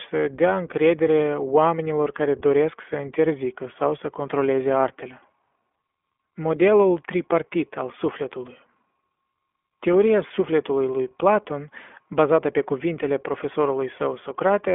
să dea încredere oamenilor care doresc să interzică sau să controleze artele. Modelul tripartit al sufletului Teoria sufletului lui Platon, bazată pe cuvintele profesorului său Socrate,